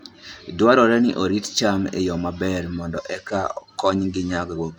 Dwarore ni orit cham e yo maber mondo eka okonygi nyagruok